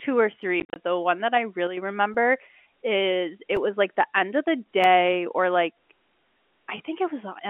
two or three, but the one that I really remember is it was like the end of the day or like I think it was the